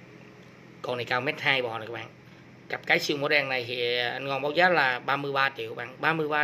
con này cao mét hai bò này các bạn cặp cái siêu mẫu đen này thì anh ngon báo giá là 33 triệu bạn 33